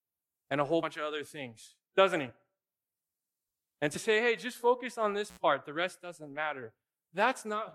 and a whole bunch of other things, doesn't he? And to say, hey, just focus on this part, the rest doesn't matter. That's not